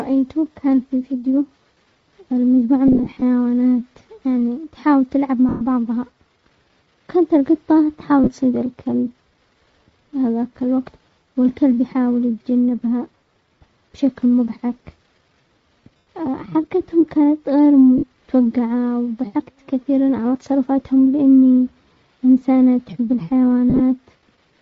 رأيته كان في فيديو لمجموعة من الحيوانات، يعني تحاول تلعب مع بعضها، كانت القطة تحاول تصيد الكلب هذاك الوقت، والكلب يحاول يتجنبها بشكل مضحك، حلقتهم كانت غير متوقعة وضحكت كثيرا على تصرفاتهم، لاني انسانة تحب الحيوانات